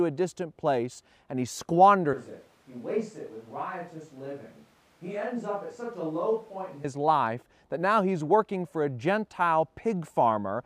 a distant place, and he squanders it. He wastes it with riotous living. He ends up at such a low point in his life that now he's working for a Gentile pig farmer,